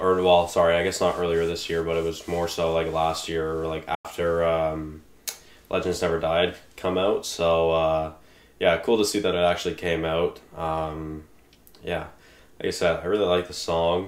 or, well, sorry, I guess not earlier this year, but it was more so like last year or like after. Um, Legends Never Died come out. So uh, yeah, cool to see that it actually came out. Um, yeah, like I said, I really like the song.